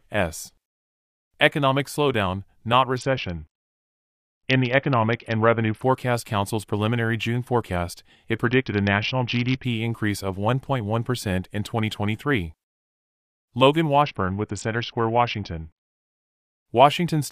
U.S. economic slowdown, not recession. In the Economic and Revenue Forecast Council's preliminary June forecast, it predicted a national GDP increase of 1.1% in 2023. Logan Washburn with the Center Square, Washington. Washington